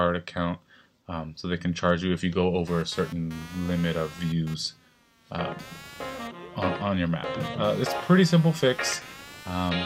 account um, so they can charge you if you go over a certain limit of views um, on, on, your map. Uh, it's a pretty simple fix. Um,